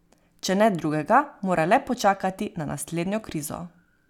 Če ne drugega, mora le počakati na naslednjo krizo ...